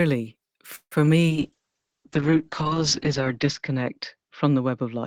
clearly, for me, the root cause is our disconnect from the web of